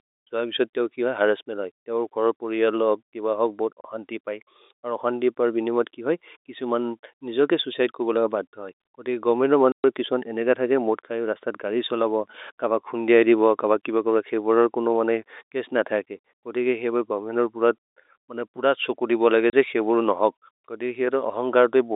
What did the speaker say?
सो अबिशोद् ते और् कि होइ? हरस्स्मेन्त् होइ। ते और् कोर परियर् लोब्, के ब होग् बूत्, अहन्ति पये। और् अहन्ति पर् बिनिमोद् कि होइ? किसि मनु, निजो के सुइचिदे को बोलेग बत होइ। कोति के गव्मेन मनु भै किसोन् एनेग थके। मोद् काये, रस्तत् गरि सोलब। कब खुन् दिय हिरिब। कब किब कब खेपर। कुन मने, केश् न थाके। कोति के हे भै गव्मेन पुर, मने पुर छोकोदि बोलगे जे खेपर नहक्। कोति के हिहत अहन्कार् तोहि